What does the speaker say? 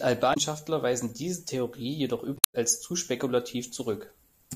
Albanien Wissenschaftler weisen diese Theorie jedoch als zu spekulativ zurück.